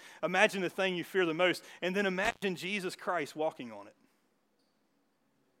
imagine the thing you fear the most, and then imagine Jesus Christ walking on it.